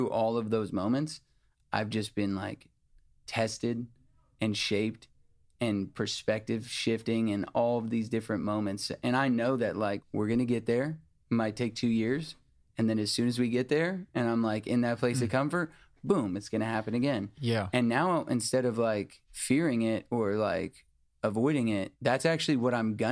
all of those moments, I've just been like tested and shaped and perspective shifting and all of these different moments. And I know that like we're gonna get there. It might take two years. And then as soon as we get there and I'm like in that place mm. of hmm. comfort, boom, it's gonna happen again. Yeah. And now instead of like fearing it or like avoiding it, that's actually what I'm